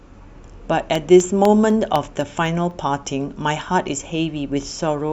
but at this moment of the final parting my heart is heavy with sorrow